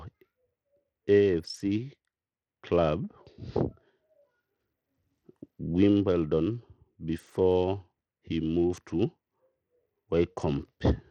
enkilabu e AFC Wimbledoneton etu iduraki Wycombe.